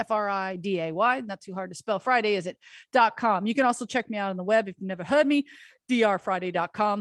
drfriday. Not too hard to spell Friday, is it? Dot com. You can also check me out on the web if you've never heard me, drfriday.com